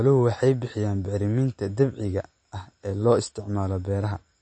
Xooluhu waxay bixiyaan bacriminta dabiiciga ah ee loo isticmaalo beeraha.